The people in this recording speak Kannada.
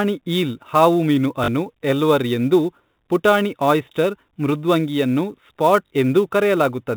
ಈಲ್ ಹಾವುಮೀನು ಅನ್ನು ಎಲ್ವರ್ ಎಂದೂ ಪುಟಾಣಿ ಆಯಿಸ್ಟರ್ ಮೃದ್ವಂಗಿಯನ್ನು ಸ್ಪಾಟ್ ಎಂದೂ ಕರೆಯಲಾಗುತ್ತದೆ